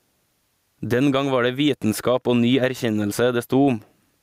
Den gang var det vitenskap og ny erkjennelse det sto om.